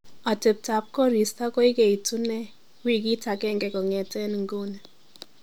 atebtab koristo koigeitunee wigik agenge kong'eten inguni